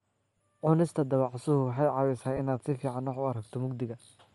Cunista dabacasuhu waxay caawisaa inaad si fiican wax u aragto mugdiga.